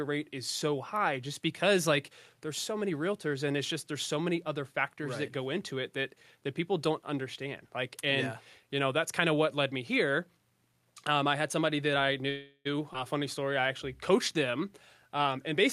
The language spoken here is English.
rate is so high, just because, like, there's so many realtors and it's just there's so many other factors right. that go into it that, that people don't understand. Like, and, yeah. you know, that's kind of what led me here um, I had somebody that I knew. Uh, funny story, I actually coached them um, in